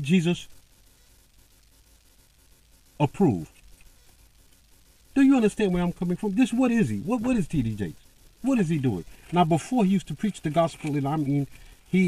Jesus approve? Do you understand where I'm coming from? This what is he? What what is T.D. Jakes? What is he doing? Now, before he used to preach the gospel, and I mean, he